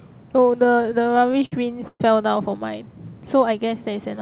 no the the rubbish bin fell down for mine so I guess that's another